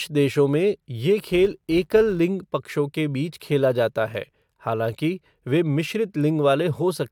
देशों में, ये खेल एकल लिंग पक्षों के बीच खेला जाता है, हालाँकि वे मिश्रित लिंग वाले हो सकते